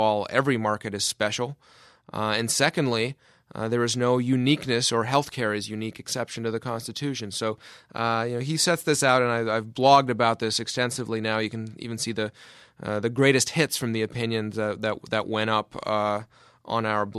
all, every market is special. Uh, and secondly, uh, there is no uniqueness or healthcare is unique exception to the Constitution. So, uh, you know, he sets this out, and I, have blogged about this extensively now. You can even see the the greatest hits from the opinions that, that went up on our